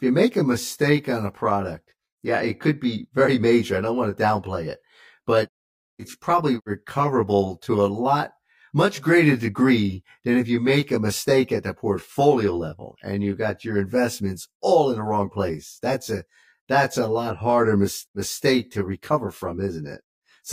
you make a mistake on a product yeah it could be very major i don't want to downplay it but it's probably recoverable to a lot much greater degree than if you make a mistake at the portfolio level and you got your investments all in the wrong place that's a that's a lot harder mis- mistake to recover from, isn't it? So